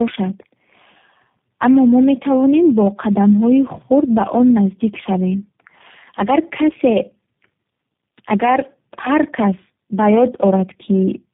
бошад, аммо мо метавонем бо қадамҳои хурд ба он наздик шавем. Агар касе… Агар ҳар кас ба ёд орад, ки